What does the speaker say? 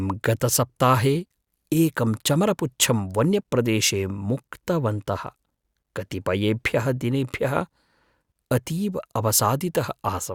गतसप्ताहे एकम् चमरपुच्छं वन्यप्रदेशे मुक्तवन्तः, कतिपयेभ्यः दिनेभ्यः अतीव अवसादितः आसम्।